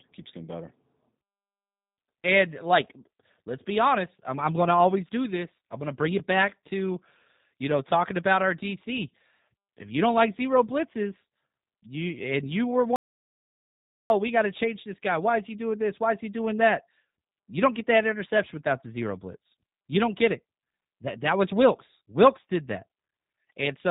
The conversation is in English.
keeps getting better. And like, let's be honest, I'm, I'm going to always do this. I'm going to bring it back to, you know, talking about our DC. If you don't like zero blitzes, you and you were one oh, we got to change this guy. Why is he doing this? Why is he doing that? You don't get that interception without the zero blitz. You don't get it. That that was Wilks. Wilks did that, and